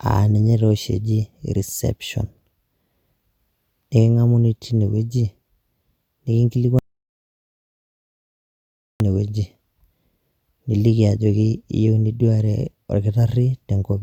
ah ninye toshi eji reception. Niking'amuni tinewueji, nikinkilikwanishore tinewueji. Niliki ajoki iyieu niduare orkitarri tenkopis.